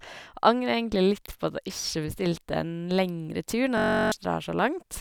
Angrer egentlig litt på at jeg ikke bestilte en lengre tur når først drar så langt.